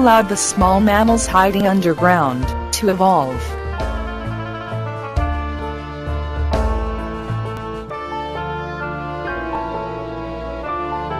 allowed the small mammals hiding underground to evolve.